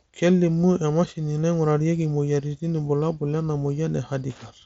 kelimu emashini naingurarieki imoyiaritin irbulabol lena moyian e Hardikar